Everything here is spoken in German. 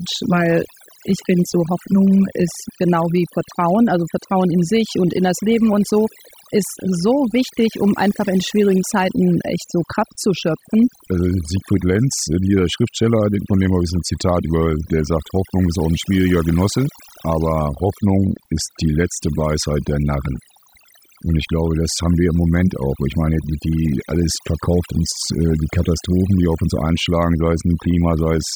weil ich finde, so Hoffnung ist genau wie Vertrauen, also Vertrauen in sich und in das Leben und so, ist so wichtig, um einfach in schwierigen Zeiten echt so Kraft zu schöpfen. Also Siegfried Lenz, äh, dieser Schriftsteller, von dem habe ich ein Zitat über, der sagt, Hoffnung ist auch ein schwieriger Genosse, aber Hoffnung ist die letzte Weisheit der Narren. Und ich glaube, das haben wir im Moment auch. Ich meine, die, die alles verkauft uns äh, die Katastrophen, die auf uns einschlagen, sei es ein Klima, sei es